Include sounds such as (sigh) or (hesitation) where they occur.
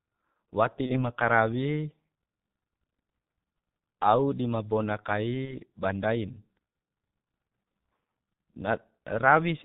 wati karawi au dima bona kai ba ndain na (hesitation) rawi si